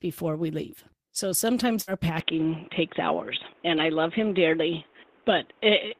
before we leave. So sometimes our packing takes hours, and I love him dearly, but it, packing